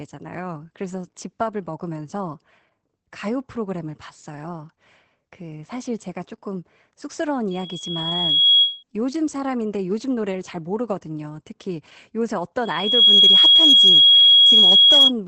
되잖아요. 그래서 집밥을 먹으면서 가요 프로그램을 봤어요. 그 사실 제가 조금 쑥스러운 이야기지만 요즘 사람인데 요즘 노래를 잘 모르거든요. 특히 요새 어떤 아이돌 분들이 핫한지, 지금 어떤